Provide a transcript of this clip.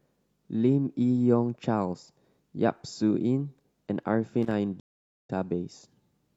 Lim Yi Yong Charles Yap Su Yin and Arifin are in database